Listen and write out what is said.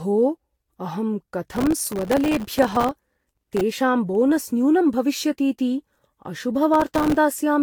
अहो, अहं कथं स्वदलेभ्यः तेषां बोनस् न्यूनं भविष्यतीति अशुभवार्तां दास्यामि?